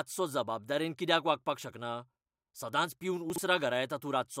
मातसो जबाबदारेन कित्याक वागपाक शकना? सदांच पिवन उसरां घरा येता तूं रातचो.